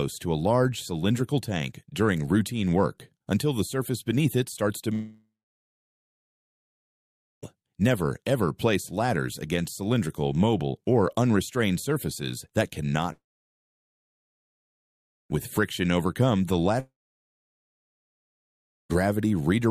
close to a large cylindrical tank during routine work until the surface beneath it starts to Never, ever place ladders against cylindrical, mobile, or unrestrained surfaces that cannot With friction overcome, the ladder's gravity redirects